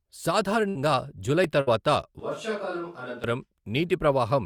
సాధారణంగా జులై తర్వాత వర్షాకాలం అనంతరం నీటి ప్రవాహం